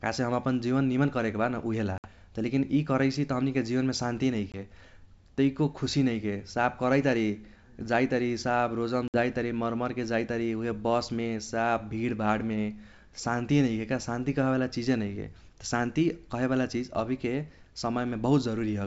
काहेसे हमे अपन जीवन निमन करेके बा न उहेल। त लेकिन ई करैसी त हमनिके जीवनमे शांति नैखे ,तैको खुसी नैखे, साफ करैतारी, जाइतारी साफ, रोजम जाइतारी, मर मरके जाइतारी उहे बसमे साफ भीड़ भाडमे, शांति नैखे का, शांति कहेवाला चीजे नैखे । शांति कहेवाला चीज अभिके समयमे बहुत जरुरी